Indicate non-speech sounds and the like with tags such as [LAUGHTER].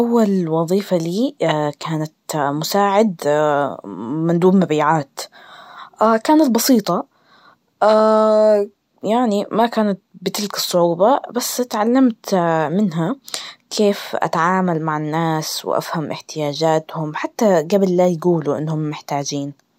أول وظيفة لي [HESITATION] كانت [HESITATION] مساعد مندوب مبيعات, كانت بسيطة [HESITATION] يعني ما كانت بتلك الصعوبة, بس اتعلمت منها كيف أتعامل مع الناس وأفهم احتياجاتهم, وحتى قبل لا يقولوا إنه محتاجين.